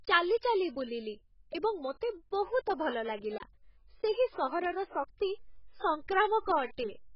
ଚାଲିଚାଲି ବୁଲିଲି ଏବଂ ମୋତେ ବହୁତ ଭଲ ଲାଗିଲା। ସେହି ସହରର ଶକ୍ତି ସଂକ୍ରାମକ ଅଟେ।